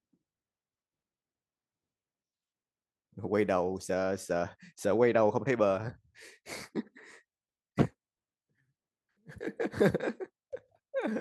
quay đầu sợ sợ sợ quay đầu không thấy bờ